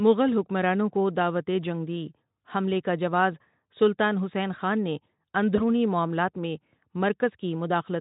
مغل حکمرانوں کو دعوت جنگ دی حملے کا جواز سلطان حسین خان نے اندرونی معاملات میں مرکز کی مداخلت